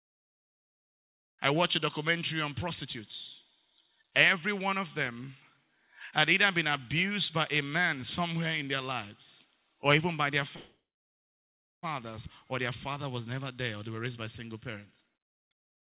I watched a documentary on prostitutes. Every one of them had either been abused by a man somewhere in their lives, or even by their fathers, or their father was never there, or they were raised by single parents.